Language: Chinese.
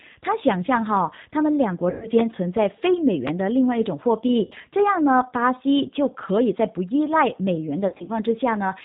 他想象哈，他们两国间存在非美元的另外一种货币，这样呢，巴西就可以在不依赖美元的情况之下呢，